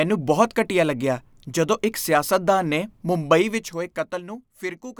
ਮੈਨੂੰ ਬਹੁਤ ਘਟੀਆ ਲੱਗਿਆ ਜਦੋਂ ਇੱਕ ਸਿਆਸਤਦਾਨ ਨੇ ਮੁੰਬਈ ਵਿੱਚ ਹੋਏ ਕਤਲ ਨੂੰ ਫਿਰਕੂ